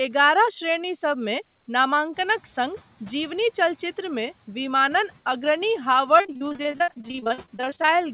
एगारह श्रेणीसबमे नामाङ्कनक सङ्ग जीवनीचलचित्रमे विमानन अग्रणी हॉवर्ड ह्यूजेज़क जीवन दर्शायल